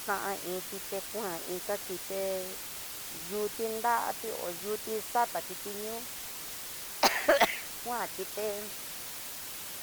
tan iinté tenkuan inka chité nrute nratió ho yuti xata kiti ñu'ú! Ajan ajan! Kuantité